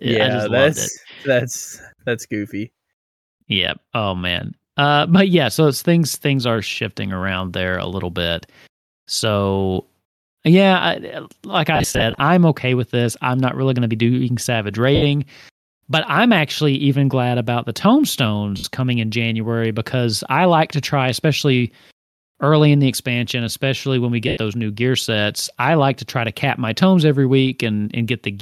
yeah, I just that's, loved it. That's that's goofy. Yeah. Oh man. Uh, but yeah, so it's things things are shifting around there a little bit. So yeah, I, uh, like I said, I'm okay with this. I'm not really going to be doing Savage Rating, but I'm actually even glad about the Tomestones coming in January because I like to try, especially early in the expansion, especially when we get those new gear sets. I like to try to cap my tomes every week and and get the